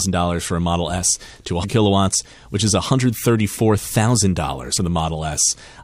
for a Model S, to 100 kilowatts, which is $134,000 the Model S.